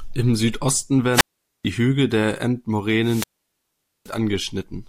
Im Südosten werden die Hügel der Endmoränen angeschnitten.